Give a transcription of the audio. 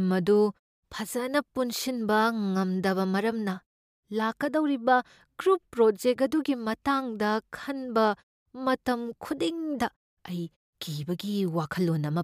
ꯑꯗꯨ ꯐꯖꯅ ꯄꯨꯟꯁꯤꯟꯕ ꯉꯝꯗꯕ ꯃꯔꯝꯅ ꯂꯥꯛꯀꯗꯧꯔꯤꯕ ꯒ꯭ꯔꯨꯞ ꯄ꯭ꯔꯣꯖꯦꯛ ꯑꯗꯨꯒꯤ ꯃꯇꯥꯡꯗ ꯈꯟꯕ ꯃꯇꯝꯈꯨꯗꯤꯡꯗ ꯑꯩ ꯀꯤꯕꯒꯤ ꯋꯥꯈꯜꯂꯣꯟ ꯑꯃ